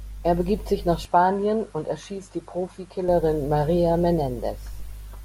Er begibt sich nach Spanien und erschießt die Profi-Killerin Maria Menendez.